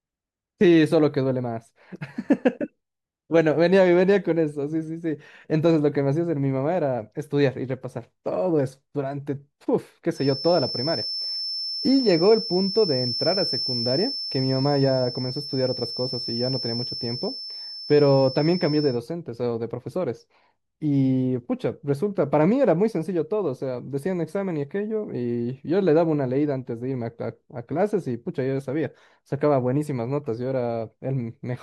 Sí, solo que duele más. Bueno, venía, venía con eso, sí, sí, sí. Entonces lo que me hacía hacer mi mamá era estudiar y repasar todo eso durante, uf, qué sé yo, toda la primaria. Y llegó el punto de entrar a secundaria, que mi mamá ya comenzó a estudiar otras cosas y ya no tenía mucho tiempo, pero también cambié de docentes o de profesores. Y pucha, resulta, para mí era muy sencillo todo, o sea, decían examen y aquello, y yo le daba una leída antes de irme a, cla- a clases y pucha, yo ya sabía, sacaba buenísimas notas, yo era el